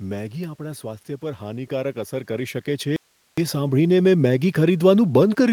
Maggi આપણા સ્વાસ્થ્ય પર હાનિકારક અસર કરી શકે છે, તે સાંભળીને મેં મેગી ખરીદવાનું બંધ કરી